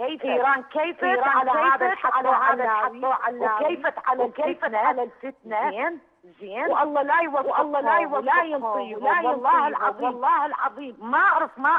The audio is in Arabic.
كيفت إيران كيفت على هذا الحطو علاوي وكيفت على الفتنة زين والله لا يوفقهم ولا ينطيهم والله العظيم